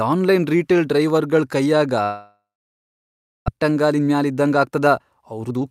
online retail ಡ್ರೈವರ್ಗಳ್ ಕೈಯಾಗ ಮೆಟ್ಟಂಗಾಲಿನ್ ಮ್ಯಾಲ್ ಇದ್ದಂಗ ಆಗ್ತದ, ಅವ್ರದು